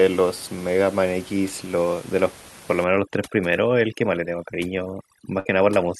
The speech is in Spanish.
los Mega Man X, lo, de los, por lo menos los tres primeros, el que más le tengo cariño, más que nada por la música,